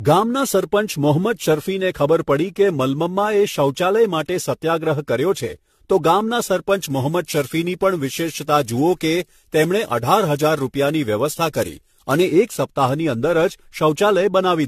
ગામના સરપંચ મોહમ્મદ શર્ફીને ખબર પડી કે મલ્મમ્માએ શૌચાલય માટે સત્યાગ્રહ કર્યો છે તો ગામના સરપંચ મોહમ્મદ શર્ફીની પણ વિશેષતા જુઓ કે તેમણે અઢાર હજાર રૂપિયાની વ્યવસ્થા કરી અને એક સપ્તાહની અંદર જ શૌચાલય બનાવી